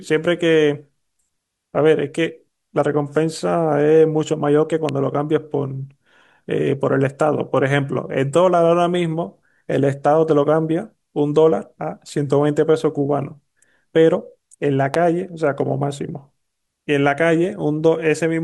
siempre que, a ver, es que la recompensa es mucho mayor que cuando lo cambias por, eh, por el Estado. Por ejemplo, el dólar ahora mismo, el Estado te lo cambia un dólar a 120 pesos cubanos, pero en la calle, o sea, como máximo. Y en la calle, un do- ese mismo